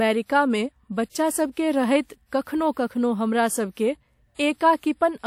अमेरिकामे बच्चासभकेँ रहैत कखनो कखनो हमरासभकेँ एकाकीपन